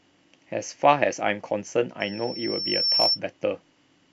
as far as I'm concerned I know IT will be A tough battle